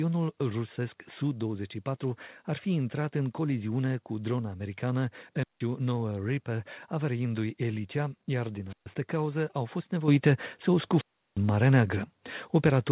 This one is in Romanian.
avionul rusesc Su-24 ar fi intrat în coliziune cu drona americană MQ-9 Reaper, avariindu-i elicea, iar din această cauză au fost nevoite să o scufunde în Marea Neagră. Operatorii